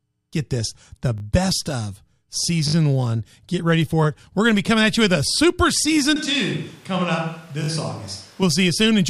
get this, the best of season one. Get ready for it. We're going to be coming at you with a super season two coming up this August. We'll see you soon. Enjoy